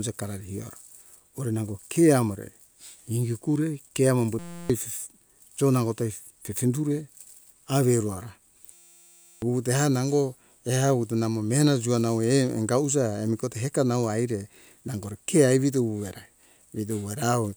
onjeka rari iora ore nango ke amore ingi kure ke amo umbuto jo nangote pepeture are iru ora wuwute eha nango eha uto namo mehena juana uhe anga uja emikote heka nau eire nangore keai ivito uera ivito uera awo